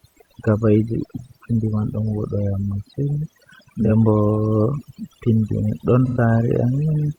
yidi mi